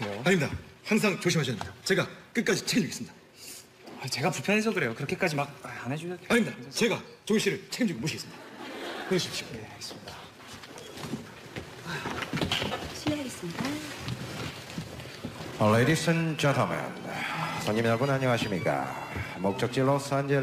돼요. 아닙니다. 항상 조심하셔야 됩니다. 제가 끝까지 책임지겠습니다. 아, 제가 불편해서 그래요. 그렇게까지 막 안 해주셔도 돼요. 아닙니다. 제가 정희 씨를 책임지고 모시겠습니다. 보내주십시오. 네, 알겠습니다. 실례하겠습니다. Ladies and gentlemen, 손님여러분 안녕하십니까? 목적지